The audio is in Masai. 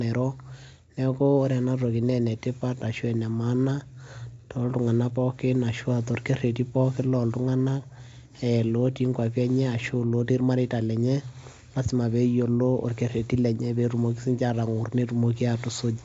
nairo. neeku ore ena toki naa enetipat ashu ene maana tooltunganak pookin ashu aa toolkereti pookin looltunganak, lotii nkuapi enye ashu lotii irmareita lenye. lasima pee eyiolo olkereti lenye, pee etumoki aatong'or netumoki aatusuj